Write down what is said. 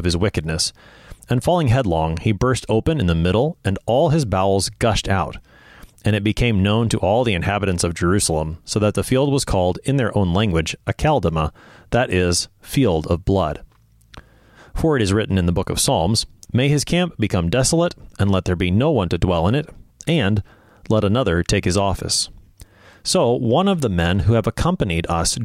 his wickedness, and falling headlong, he burst open in the middle, and all his bowels gushed out. And it became known to all the inhabitants of Jerusalem, so that the field was called, in their own language, Akeldama, that is, field of blood. For it is written in the book of Psalms May his camp become desolate, and let there be no one to dwell in it, and let another take his office. So, one of the men who have accompanied us